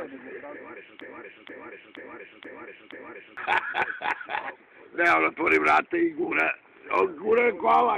Ne, ono, tvori vrate i gura gure kola,